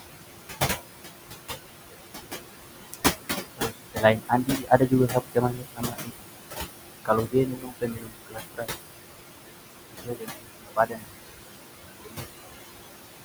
ini. Trus selain andi ada juga sa pu teman da pu nama edi. Kalau dia ini memang peminum kelas berat dia. Sesuai dengan dia punya badan memang gemuk juga.